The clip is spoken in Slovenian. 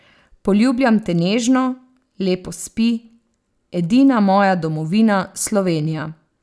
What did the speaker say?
Poljubljam te nežno, lepo spi, edina moja domovina Slovenija.